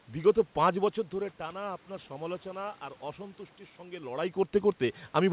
বিগত পাঁচ বছর ধরে টানা আপনার সমালোচনা আর অসন্তুষ্টির সঙ্গে লড়াই করতে করতে আমি